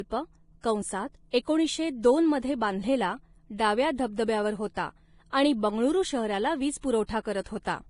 कंसात एकोणीसशे दोन मध्ये बांधलेला डाव्या धबधब्यावर होता आणि बंगळुरू शहराला वीजपुरवठा करत होता.